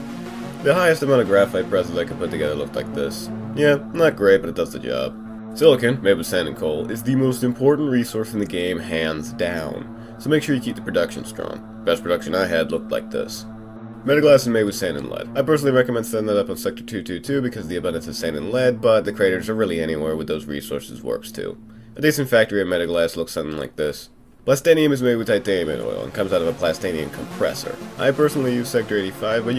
The highest amount of graphite presses I could put together looked like this. Yeah, not great, but it does the job. Silicon, made with sand and coal, is the most important resource in the game, hands down, so make sure you keep the production strong. Best production I had looked like this. Metaglass is made with sand and lead. I personally recommend setting that up on Sector 222 because the abundance of sand and lead, but the craters are really anywhere with those resources works too. A decent factory of metaglass looks something like this. Plastanium is made with titanium oil and comes out of a plastanium compressor. I personally use Sector 85, but